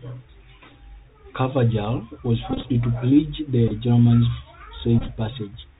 Carvajal was forced to pledge the Germans safe passage.